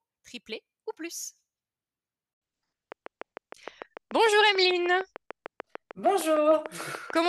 triplés ou plus. Bonjour Emeline. Bonjour. Comment